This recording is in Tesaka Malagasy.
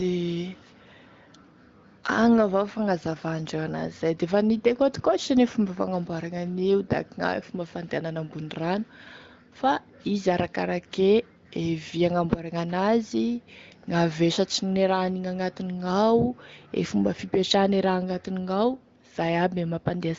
sy, agny avao fagnazavandreo an'azy zay da efa niteko atokoatry gne fomba fagnamboaragny an'io da akognaia e fomba fandehanany ambony rano, fa izy arakarake e vy hagnamboaragny an'azy gn'avesatrine raha haniny agnatignao, e fomba fipetrahane raha agnatignao, zay aby e mampandeha